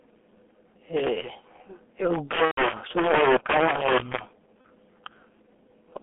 E’u ganu suinana, kau na’anana no,